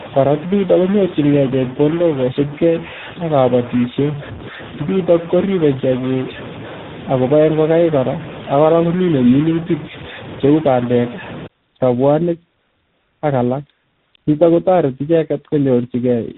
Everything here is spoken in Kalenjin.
kora bichutok konyorchingei chepkondok kosubkei ak kabatishet bichutok koribei kiyakik akoboei ngokaik kora ak kora kominei minutik cheu bandek robwonik ak alak nito kotoreti icheget konyorchigei